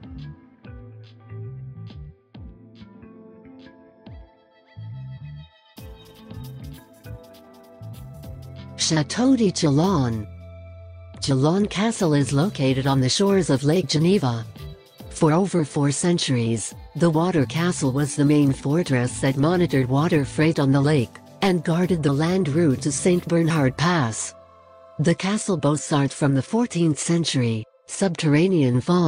Chateau de Chillon Chillon Castle is located on the shores of Lake Geneva. For over four centuries, the water castle was the main fortress that monitored water freight on the lake and guarded the land route to St. Bernhard Pass. The castle boasts art from the 14th century, subterranean